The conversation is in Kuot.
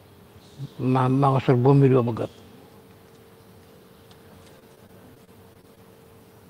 Ma- magosarbuong mirio pagap.